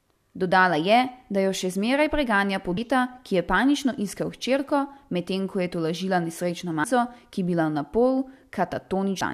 Dodala je, da jo še zmeraj preganja podoba očeta, ki je panično iskal hčerko, medtem ko je tolažila nesrečno mamico, ki je bila v napol katatoničnem